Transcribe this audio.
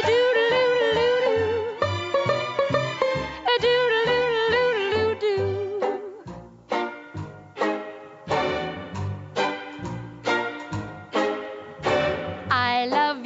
I love